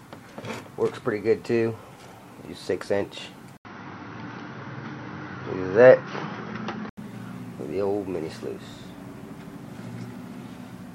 works pretty good too use six inch use that with the old mini sluice